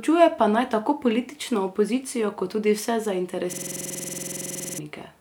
Vključuje pa naj tako politično opozicijo kot tudi vse zainteresirane dejavnike.